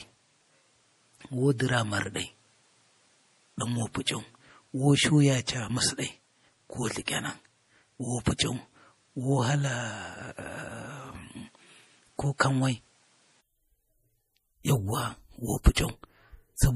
wu dira marɗai ɗin wu Puc’au, wu shuwuya ca musiɗai ko lhiƙyana wu Puc’au wu hala ko kanwai yawwa wu puc’au